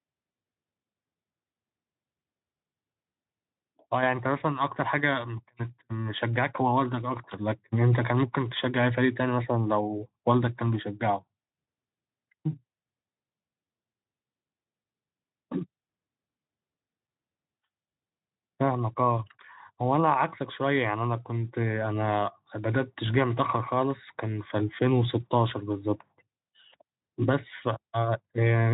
اه يعني انت مثلا اكتر حاجة كانت مشجعك هو والدك اكتر لكن انت كان ممكن تشجع اي فريق تاني مثلا لو والدك كان بيشجعه فاهمك اه هو انا عكسك شوية يعني انا كنت انا بدأت تشجيع متأخر خالص كان في 2016 بالظبط بس ف آه، يعني